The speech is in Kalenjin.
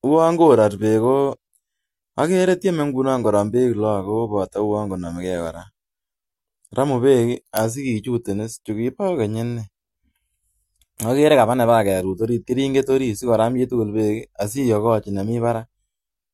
uwon tieme koram peek asi kochut.